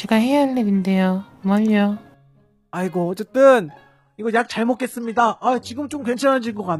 제가 해야 할 일인데요. 뭘요? 아이고, 어쨌든 이거 약 잘 먹겠습니다. 아, 지금 좀 괜찮아진 것